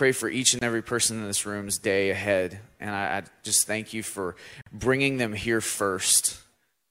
for each and every person in this room's day ahead. And I, I just thank you for bringing them here first